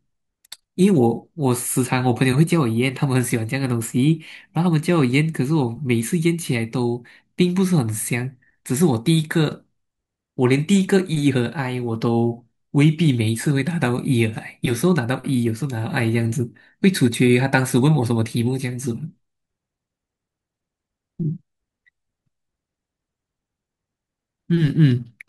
因为我我时常我朋友会叫我验，他们很喜欢这样的东西，然后他们叫我验，可是我每次验起来都并不是很香，只是我第一个，我连第一个 E 和 I 我都未必每一次会拿到 E 和 I，有时候拿到 E，有时候拿到 I 这样子，会取决于他当时问我什么题目这样子。嗯嗯，